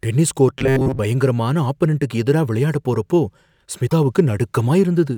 Tennis கோர்ட்ல ஒரு பயங்கரமான ஆப்பனன்டுக்கு எதிரா விளையாட போறப்போ ஸ்மிதாவுக்கு நடுக்கமா இருந்தது.